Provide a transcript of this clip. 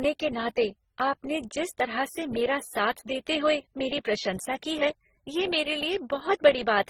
होने के नाते आपने जिस तरह से मेरा साथ देते हुए मेरी प्रशंसा की है, ये मेरे लिए बहुत बड़ी बात